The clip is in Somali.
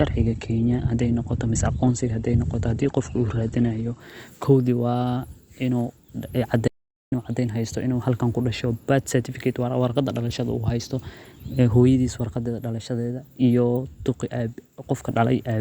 Sharciga kenya mise aqonsiga hadii qof ui radinayo kowdi waa inuu cadeen haysto inuu halkan kudashe waana warqada dalashada hooyadisa warqadeeda,